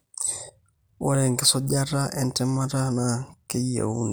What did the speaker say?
ore enkisujata entemata na keyieuni.